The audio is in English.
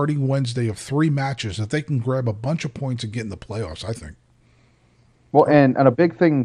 Wednesday of three matches that they can grab a bunch of points and get in the playoffs, I think. Well, and, and a big thing,